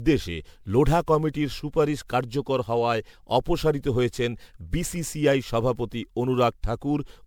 নির্দেশে লোঢা কমিটির সুপারিশ কার্যকর হওয়ায় অপসারিত হয়েছেন বিসিসিআই সভাপতি অনুরাগ ঠাকুর